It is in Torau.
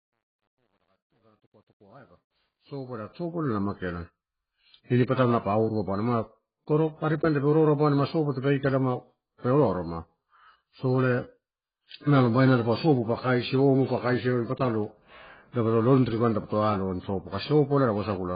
aiba. Sopolala na mageala ini patalomapa auru abana tape aikala pe oraorama, so ela babaina nalo dapaua sopo pa kaisi omopakaisi wain patalo, laundry dapato alo kasi sosopala wasagu